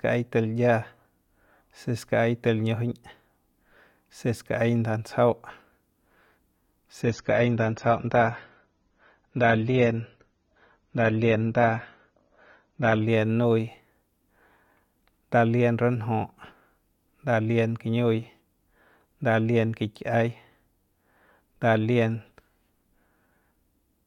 teliya, seskai teliñujuñ, seskai ndantsajau, seskai ndatsajau nda, nda lien, nda lien nda, nda lien nuy, nda lien ranju, nda lien kiñiuy, nda lien kik'iay, nda lien.